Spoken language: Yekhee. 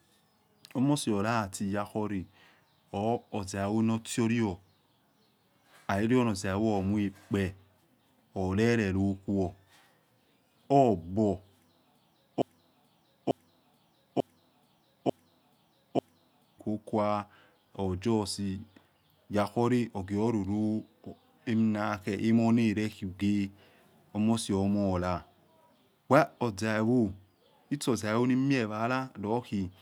emosi olati yahore or ozaivo lalilo ono ozaivo hamuϵpe orele lo khuor ogbo, kokua hu justi yakhore ogwor roro eminakhe emona rekhughie emosi lumola wa ozaivo etsi ozaivo nimieh wala loghi